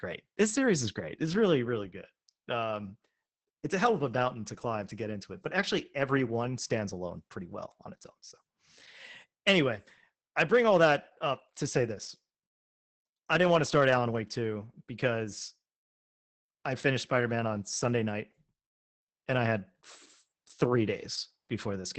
great this series is great it's really really good um it's a hell of a mountain to climb to get into it but actually every one stands alone pretty well on its own so anyway i bring all that up to say this i didn't want to start alan wake 2 because i finished spider-man on sunday night and i had f- three days before this